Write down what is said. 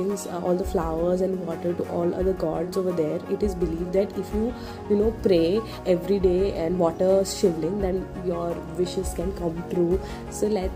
uh, all the flowers and water to all other gods over there. It is believed that if you, you know, pray every day and water shivling, then your wishes can come true. So let's